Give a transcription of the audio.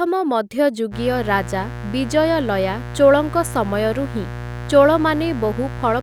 ମଧ୍ୟଯୁଗୀୟ ରାଜା ବିଜୟଲୟା ଚୋଳଙ୍କ ସମୟରୁ ହିଁ ଚୋଳ ମାନେ ବହୁ